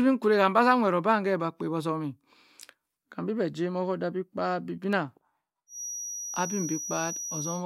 khureh cambah azam nwhe obanghe boh akpiewozom meh kambi beh ghe wom cooder bi kpa bi binah agbin bi kpa ozom